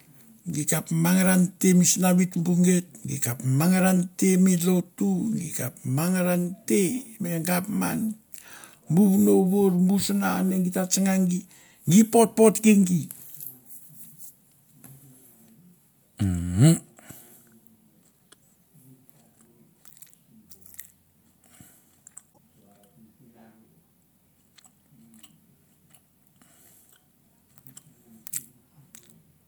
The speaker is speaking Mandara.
Gi kap mangaran te mi sinavi tumbu geit, gi kap mangaran te me lotu, gi kap mangaran te mi gapman, bu vono vour bu sana ne gi ta tsanga gi, gi potpotke gi, umm.